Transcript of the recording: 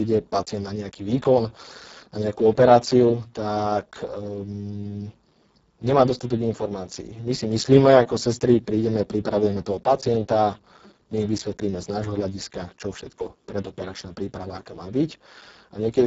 ide pacient na nejaký výkon, na nejakú operáciu, tak um, nemá dostatok informácií. My si myslíme, ako sestry prídeme, pripravujeme toho pacienta, my vysvetlíme z nášho hľadiska, čo všetko predoperačná príprava, aká má byť. A niekedy,